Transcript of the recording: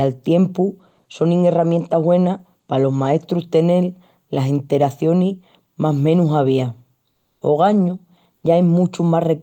al tiempu sonin herramienta güena palos maestrus tenel las enteracionis más menus aviás. Ogañu ya ain muchus más